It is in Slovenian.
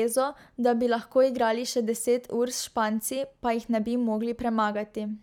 tezo, da bi lahko igrali še deset ur s Španci, pa jih ne bi mogli premagati.